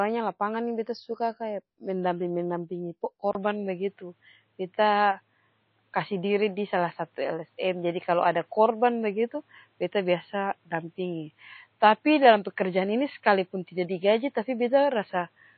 orangnya lapangan nih beta suka kaya mendampingi-mendampingi korban bagitu, beta kasi diri di sala satu lsm jadi kalu ada korban bagitu beta biasa dampingi, tapi dalam pekerjaan ini sekalipun tidak digaji tapi beta rasa